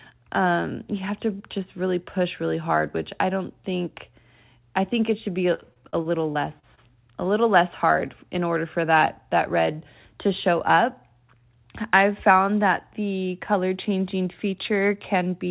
um, you have to just really push really hard, which I don't think, I think it should be a, a little less. A little less hard in order for that that red to show up I've found that the color changing feature can